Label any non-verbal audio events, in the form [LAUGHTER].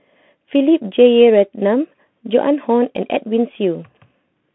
Philip Jeyaretnam Joan Hon and Edwin Siew [NOISE]